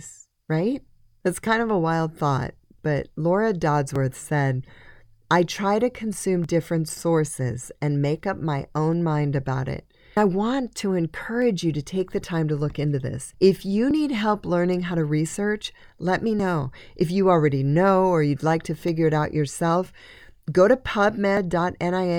right? That's kind of a wild thought, but Laura Dodsworth said, I try to consume different sources and make up my own mind about it. I want to encourage you to take the time to look into this. If you need help learning how to research, let me know. If you already know or you'd like to figure it out yourself, go to pubmed.nih.gov